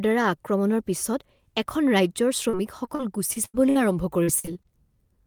দ্বাৰা আক্ৰমণৰ পিছত এখন ৰাজ্যৰ শ্ৰমিকসকল গুচি যাবলৈ আৰম্ভ কৰিছিল।